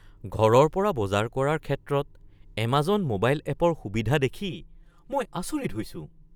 ঘৰৰ পৰা বজাৰ কৰাৰ ক্ষেত্ৰত এমাজন ম'বাইল এপৰ সুবিধা দেখি মই আচৰিত হৈছো।